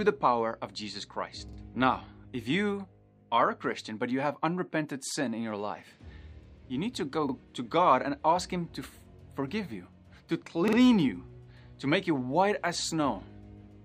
the power of Jesus Christ. Now, if you are a Christian, but you have unrepented sin in your life, you need to go to God and ask Him to forgive you, to clean you, to make you white as snow